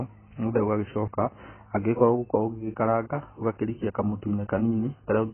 nĩgetha ũgagĩcoka angĩgĩkorwo ũgũgĩkorũo ũgĩkaranga ũgakĩrikia kamũtu-inĩ kanini karĩa